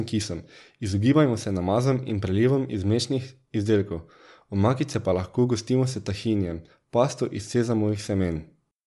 kisom, izogibajmo se namazom in prelivom iz mlečnih izdelkov, omakice pa lahko gostimo s tahinijem, pasto iz sezamovih semen.